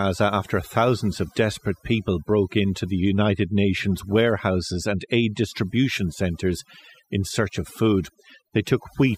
Gaza after thousands of desperate people broke into the United Nations warehouses and aid distribution centres in search of food. They took wheat,